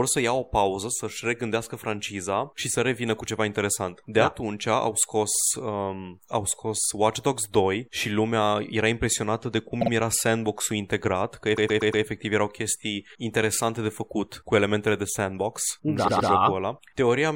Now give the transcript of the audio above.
să iau o pauză, să-și regândească franciza și să revină cu ceva interesant. De da. atunci au scos, um, au scos Watch Dogs 2 și lumea era impresionată de cum era sandbox-ul integrat, că efectiv erau chestii interesante de făcut cu elementele de sandbox în da. jocul ăla. Teoria